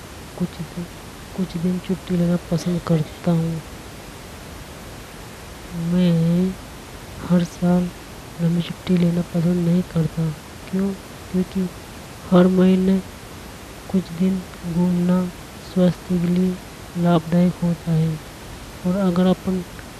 कुछ दिन लंबी छुट्टी लेना पसंद करता हु। में हर साल लंबी छुट्टी लेना पसंद नहीं करता क्यों। क्योंकि हर महीने कुछ दिन घूमना स्वास्थ्य के लिए लाभदायक होता है और अगल